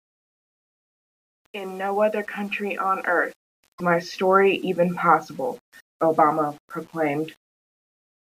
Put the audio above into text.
"In no other country on Earth my story even possible," Obama proclaimed.